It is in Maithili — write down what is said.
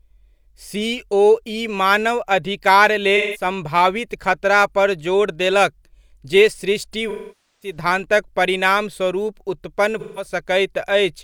सीओइ मानव अधिकार लेल सम्भावित खतरा पर जोर देलक जे सृष्टिवादी सिद्धान्तक परिणामस्वरूप उत्पन्न सकैत अछि।